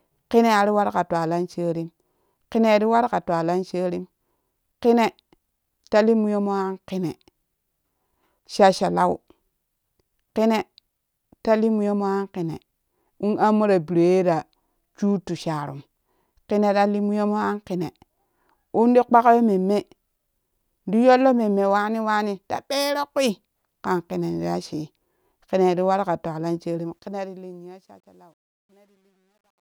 kine ara waru ka twalan sherim kinei ri waru ka twalan sherim kine ta lii muyomo an kine shasshalau kene ta li muyommo kan kene in ammo ra biroye ra shuttu sharum kine ru li muyommu kan kine ln ti kpakyo memme ti yollo mumme wani wani ta ɓero ƙuui kan kina ne rashi kine ti waru kan twalan sherem kine ti lii niyo shasshalau kine ti li niyo